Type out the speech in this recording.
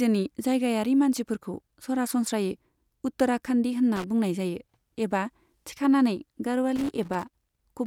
जायगायारि मानसिफोरखौ सरासनस्रायै उत्तराखन्दि होनना बुंनाय जायो एबा थिखानायै गाढ़वाली एबा